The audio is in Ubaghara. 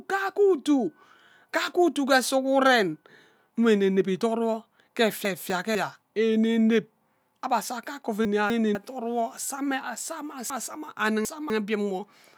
kake utu kake utu ke sughuren nkwe eneneb ithod wo ke efin keefia eneneb aba sa kake oven eneneb adot wo asa mme asa mme asa mme anneghe bim wo